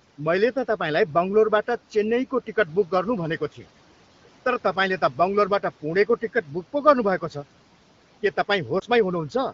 मैले त तपाईँलाई बङ्गलोरबाट चेन्नईको टिकट बुक गर्नु भनेको थिएँ तर तपाईँले त बङ्गलोरबाट पुणेको टिकट बुक पो गर्नुभएको छ। के तपाईँ होसमैँ हुनुहुन्छ?